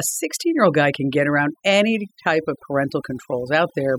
a 16 year old guy can get around any type of parental controls out there,